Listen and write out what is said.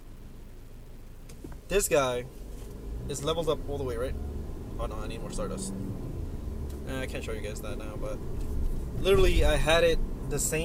This guy is leveled up all the way, right? Oh no, I need more Stardust. Eh, I can't show you guys that now, but literally I had it the